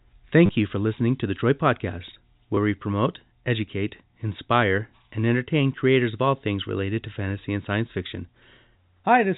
Thank you for listening to the Troy Podcast, where we promote, educate, inspire, and entertain creators of all things related to fantasy and science fiction. Hi, this